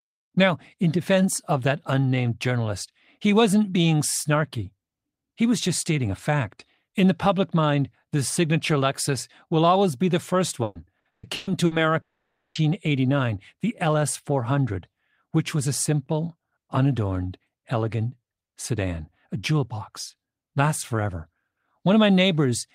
Now, in defense of that unnamed journalist, he wasn't being snarky. He was just stating a fact. In the public mind, the signature Lexus will always be the first one that came to America 1989, the LS400, which was a simple, unadorned, elegant sedan, a jewel box. Lasts forever. One of my neighbors